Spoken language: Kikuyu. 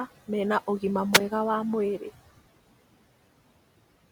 mena ũgima mwega wa mwĩrĩ